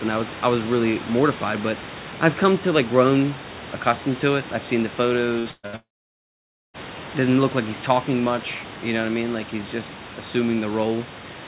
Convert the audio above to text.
and I was I was really mortified, but I've come to like grown accustomed to it. I've seen the photos. Uh, doesn't look like he's talking much. You know what I mean? Like he's just assuming the role.